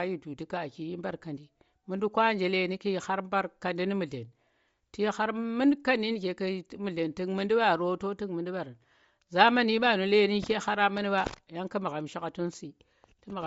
ye du̱kki ƙu̱ aa ki yi mbarkanndi mu ndu̱ka je leni ƙu̱ yi khar mbarkanndi nu̱ mudlen tu̱ yi khar munkanndi nu̱ ke ku̱ mudlan tu̱k mu̱ndi ɓaro to tuk mandi barang zamany ɓanu lenii ke kharan mun ɓa yang ƙu̱ magham shakhtu̱n si tu̱ magham